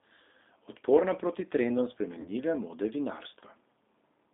Odporna proti trendom spremenljive mode vinarstva.